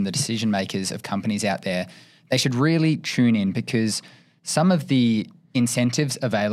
and the decision makers of companies out there, they should really tune in because some of the incentives available